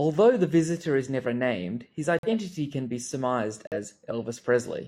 Although the Visitor is never named, his identity can be surmised as Elvis Presley.